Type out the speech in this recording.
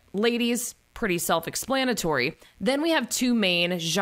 ladies, pretty self-explanatory. Then we have two main